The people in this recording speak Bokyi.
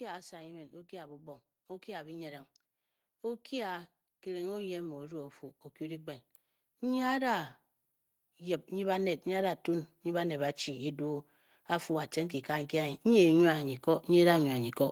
a asa nyi men, o-kye a bubong, o-kye a binyiding, o-kye a kireng oyen mu o rung o fu o kyu dyikpen. nyi a da yip nyi baned, a da tuun nyi baned ba-chi eduu, a fu a- tcen kika nki anyi. nyi e e nwa nyi ko, nyi e da nwa nyi ko